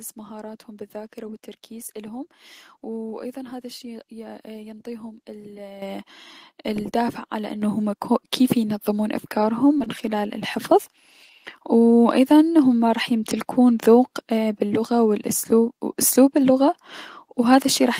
مهاراتهم بلذاكرة و التركيز الهم و ايضا هذا الشي يا- ينطيهم ال الدافع على انو هم كو - كيف ينظمون افكارهم، من خلال الحفظ و ايضا هم راح يمتلكون ذوق باللغة و اسلو- اسلوب اللغة و هذا الشي راح